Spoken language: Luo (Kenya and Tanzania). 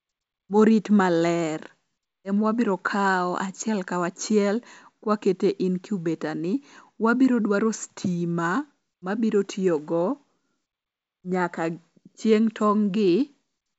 ,morit maler ema wabiro kawo achiel kachiel kawakete incubator ni, wabiro dwaro sitima mabiro tiyogo nyaka chieng' tong' gi